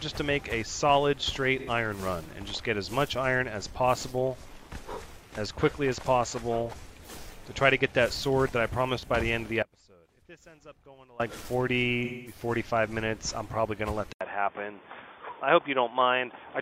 just to make a solid straight iron run and just get as much iron as possible, as quickly as possible, to try to get that sword that I promised by the end of the like 40, 45 minutes, I'm probably going to let that happen. I hope you don't mind. I